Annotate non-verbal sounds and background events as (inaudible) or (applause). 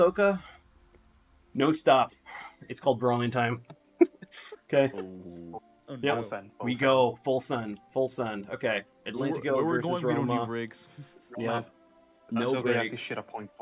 Ahsoka. No stop. It's called brawling time. (laughs) okay. Oh. Oh, no. Full sun. Full we sun. go full sun, full sun. Okay, Atlantico where, we're versus going, Roma. We don't need rigs. (laughs) yeah, no so breaks. Have to shit a point